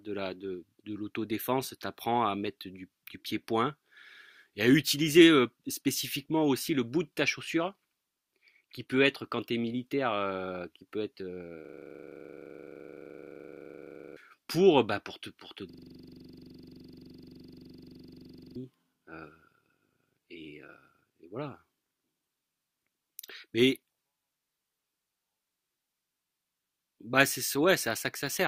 de la de, de l'autodéfense. T'apprends à mettre du, du pied-point et à utiliser euh, spécifiquement aussi le bout de ta chaussure qui peut être quand tu es militaire, euh, qui peut être euh, Pour, bah, pour, te, pour te l'ennemi. euh, et, euh, et voilà. Mais bah, c'est ouais, c'est à ça que ça sert.